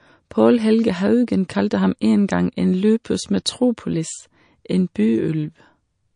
Andrij Sjevtsjenko avslutter landslagskarrieren på hjemmebane - med EM.